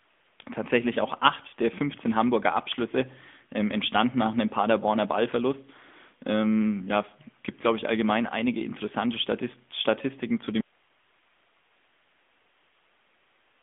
Tatsächlich auch acht der 15 Hamburger Abschlüsse ähm, entstanden nach einem Paderborner Ballverlust. Ähm, ja, gibt, glaube ich, allgemein einige interessante Statist Statistiken zu dem